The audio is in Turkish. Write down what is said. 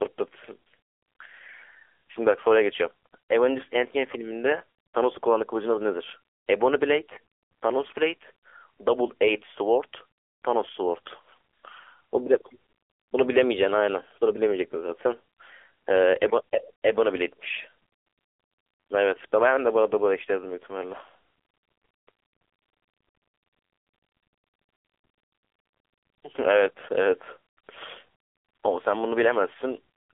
pırt pırt. Şimdi bak soruya geçiyorum. Avengers Endgame filminde Thanos'un kullandığı kılıcın adı nedir? Ebony Blade, Thanos Blade, Double Edged Sword, Thanos Sword. O Bunu bilemeyeceksin aynen. Bunu bilemeyecektin zaten. Ee, Ebo, E- Ebon'a bile gitmiş. Evet. Ben de burada burada işlerdim büyük ihtimalle. Evet. Evet. O sen bunu bilemezsin.